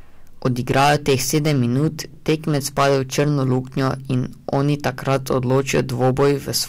Odigrajo teh sedem minut, tekmec pade v črno luknjo in oni takrat odločijo dvoboj v